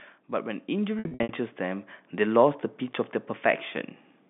but when injury benches them they lose the pitch of the perfection